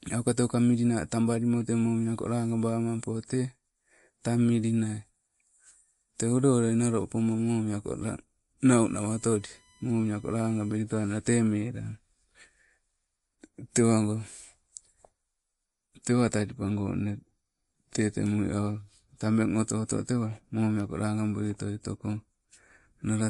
aukateka mili na tabalimo tee momiako lagabamampo tee tang milinai, tee ule ulei nalo upoma momiako la, nau nawa otoli momiako lagabelitoai tee melang. Tewago, tewa talipago nne tee tebuli, awa tabeng oto oto tewa momiako lagaabui. Otoi tokong mala